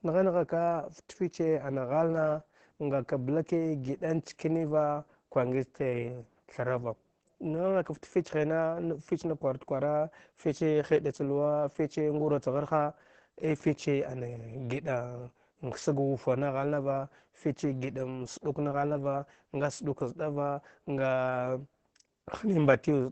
nhja nghaka fta fiche ana ghal na ngaka blaki gidanchniva kwangi che thrava ngha ngha kafta fich hina fich nakwarud kwara fiche hiɗacha luwa fiche ngura cha ghar ha a fiche ana gida ngsag wufa na fiche ana giɗa ngsag wufa na ghal nava nga suduk zbava nga hni mmbatiw